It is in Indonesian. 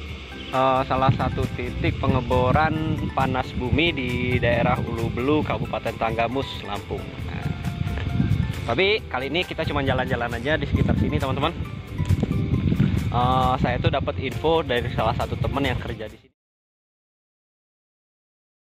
uh, salah satu titik pengeboran panas bumi di daerah Ulu Belu Kabupaten Tanggamus Lampung nah. tapi kali ini kita cuma jalan-jalan aja di sekitar sini teman-teman uh, saya itu dapat info dari salah satu teman yang kerja di sini katanya di sekitar lingkungan sini nih